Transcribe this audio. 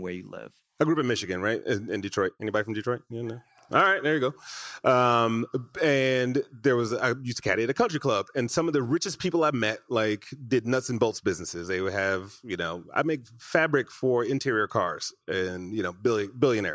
where you live I grew up in Michigan right in, in Detroit anybody from Detroit Yeah. All right, there you go. Um, and there was I used to caddy at a country club, and some of the richest people I met like did nuts and bolts businesses. They would have, you know, I make fabric for interior cars, and you know, billi- billionaire.